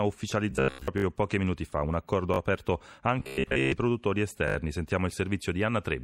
ufficializzato proprio pochi minuti fa, un accordo aperto anche ai paesi produttori esterni, sentiamo il servizio di Anna Trebbi.